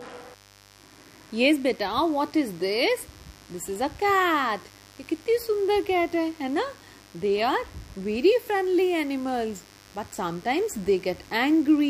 yes बेटा what is this this is a cat ये कितनी सुंदर कैट है है ना they are very friendly animals but sometimes they get angry